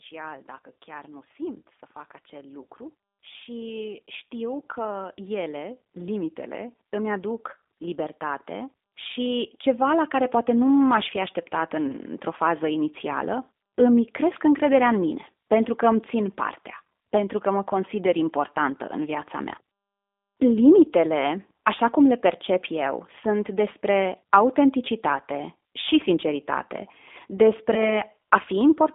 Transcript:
special dacă chiar nu simt să fac acel lucru și știu că ele, limitele, îmi aduc libertate și ceva la care poate nu m-aș fi așteptat într-o fază inițială, îmi cresc încrederea în mine, pentru că îmi țin partea, pentru că mă consider importantă în viața mea. Limitele, așa cum le percep eu, sunt despre autenticitate și sinceritate, despre a fi importantă